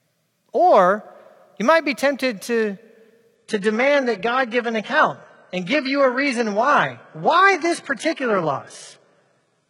Or you might be tempted to, to demand that God give an account and give you a reason why. Why this particular loss?